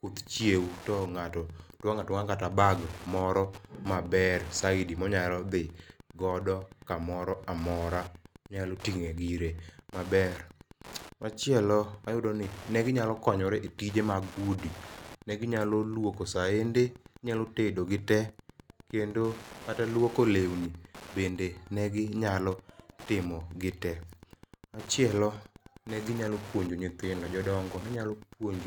kuth chiewo to ng'ato twang'o atwang'a kata bag moro ma ber saidi ma onyalo dhi go ka moro amora onyalo ting'o gige ma ber. Machielo ayudo ni ne gi nyalo konyore e tije mag udi ne gi nyalo luoko saende, gi nyalo tedo gi te bende kata lwoko lewni ne gi nyalo timo gi te. Machielo, ne gi nyalo puonjo nyithindo, Jo dongo ne gi nyalo puonio